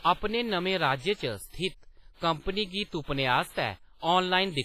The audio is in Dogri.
अपने नमें राज्य च स्थित कंपनी गी तुप्पने आस्तै ऑनलाइन